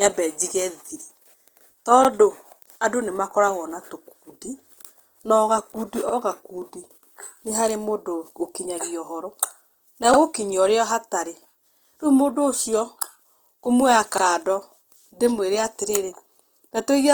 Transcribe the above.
nyambe njige thiri, tondũ andũ nĩ makoragwo na tũkundi na o gakundi o gakundi nĩ harĩ mũndũ ũkinyagia ũhoro. Na egũkinyia ũrĩa hatarĩ, rĩu mũndũ ũcio ngũmuoya kando ndĩmũĩre atĩrĩrĩ, ndeto iria